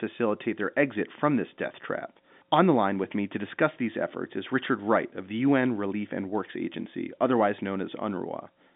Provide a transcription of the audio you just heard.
facilitate their exit from this death trap. On the line with me to discuss these efforts is Richard Wright of the UN Relief and Works Agency, otherwise known as UNRWA.